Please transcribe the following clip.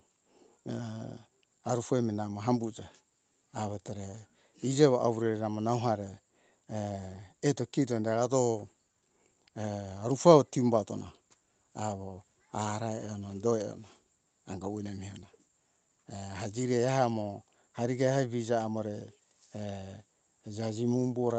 arufo eme namo hambuza awotore izi ewo awore e amo nau hare eto kito darango arufo timba atona awo ara eona do eona anga uwe mehona e hajire eamo arige aivija amore jajimumbora